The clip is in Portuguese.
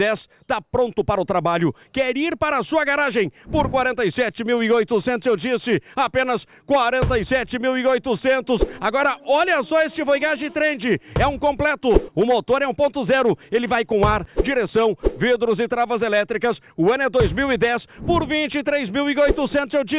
está pronto para o trabalho. Quer ir para a sua garagem? Por 47.800, eu disse, apenas 47.800. Agora, olha só este Voyage Trend. É um completo, o motor é 1.0, ele vai com ar, direção, vidros e travas elétricas. O ano é 2010, por 23.800, eu